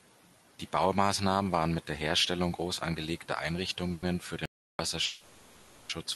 Die Baumaßnahmen waren mit der Herstellung großangelegter Einrichtungen für den Hochwasserschutz